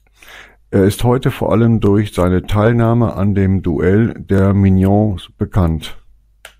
Er ist heute vor allem durch seine Teilnahme an dem Duell der Mignons bekannt.